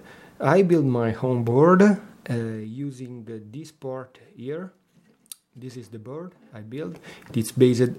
I build my own board uh, using this port here, this is the board I built. It's based